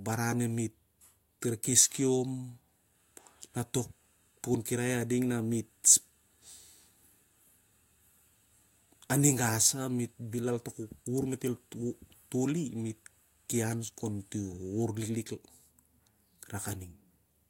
baran na me't kes kiom ap toh pukun kirai ading na me't